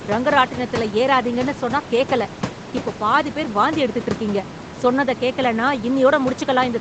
ரங்கராட்டினத்தில ஏறாதீங்கன்னு சொன்னா கேக்கல, இப்ப பாதி பேர் வாந்தி எடுத்துட்டு இருக்கீங்க. சொன்னத கேக்கலேனா இன்னியோட முடிச்சுக்கலாம் இந்த